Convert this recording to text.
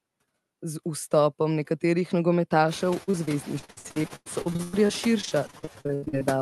Z vstopom nekaterih nogometašev v zvezdniški svet so obzorja širša kot pred